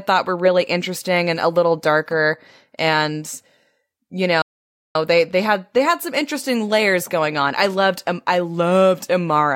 thought were really interesting and a little darker and you know, they they had they had some interesting layers going on. I loved um, I loved Amaya.